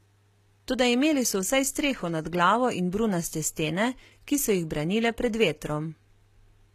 Toda imeli so vsaj streho nad glavo in brunaste stene, ki so jih branile pred vetrom.